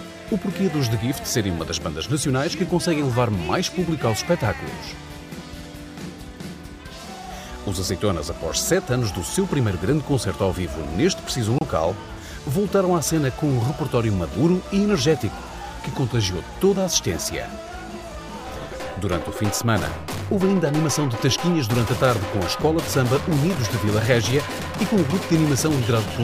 o porquê dos The Gift serem uma das bandas nacionais que conseguem levar mais público aos espetáculos. Os Azeitonas, após sete anos do seu primeiro grande concerto ao vivo neste preciso local, voltaram à cena com um repertório maduro e energético que contagiou toda a assistência. Durante o fim de semana, houve ainda a animação de tasquinhas durante a tarde com a Escola de Samba Unidos de Vila Régia e com o grupo de animação liderado por